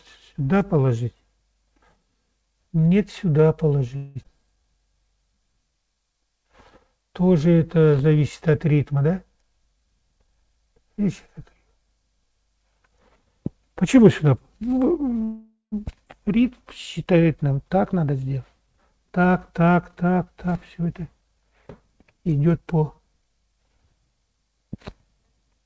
сюда положить? Нет, сюда положить. Тоже это зависит от ритма, да? Почему сюда? Ну, ритм считает нам, так надо сделать. Так, так, так, так, все это идет по...